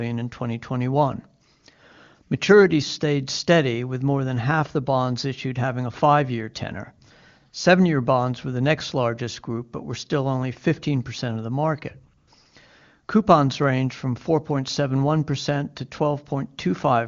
billion in 2021. Maturities stayed steady, with more than half the bonds issued having a five year tenor. Seven year bonds were the next largest group, but were still only 15% of the market. Coupons range from 4.71% to 12.25%,